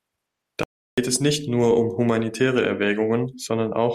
geht es nicht nur um humanitäre Erwägungen, sondern auch